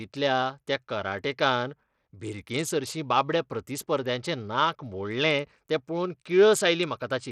त्या कराटेकान भिरकेसरशीं बाबड्या प्रतिस्पर्ध्याचें नाक मोडलें तें पळोवन किळस आयली म्हाका ताची.